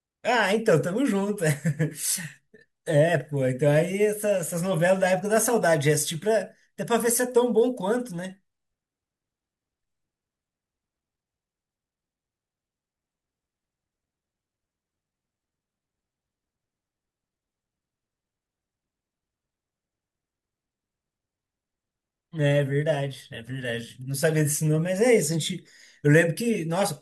Ah, então, tamo junto. É, pô, então aí essa- essas novelas da época da saudade, já assisti pra, até pra ver se é tão bom quanto, né? É verdade, é verdade. Não sabia desse nome, mas é isso. A gente, eu lembro que, nossa,